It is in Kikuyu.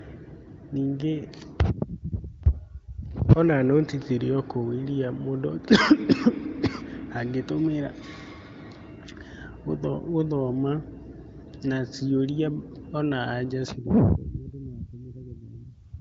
Ningĩ ona nũti cirĩ o kũu iria mũndũ angĩtũmĩra gũthoma na ciũria ona anja cirĩ o kũu mũndũ no atũmĩre gũthoma.